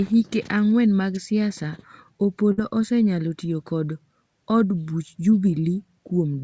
hike ang'wen mag siasa, Opollo osenyalo tiyo kod od buch Jubilee kuom